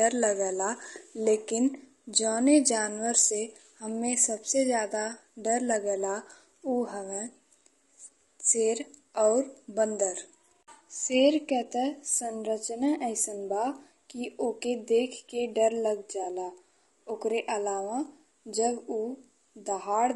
डर लागेला लेकिन जउन जानवर से हम्मे सबसे ज्यादा डर लागेला उ हवे सेर और बंदर। सेर के ते संरचना अइसन बा कि ओके देख के डर लागी जाला। ओकरे अलावा जब उ दहाड़